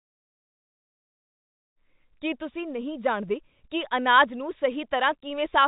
ਮੇਰੇ ਚੌਲਾਂ ਵਿੱਚ ਪੱਥਰ ਕਿਉਂ ਹੈ? ਕੀ ਤੁਸੀਂ ਨਹੀਂ ਜਾਣਦੇ ਕੀ ਅਨਾਜ ਨੂੰ ਸਹੀ ਤਰ੍ਹਾਂ ਕਿਵੇਂ ਸਾਫ਼